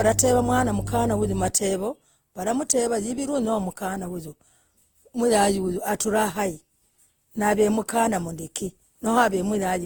mwana mkanah hyuu matevoo waramtevaa hiv noo niwanyolah mkanah hyuu noo moyai atrah haii nav mkanah kindikii noo av moyai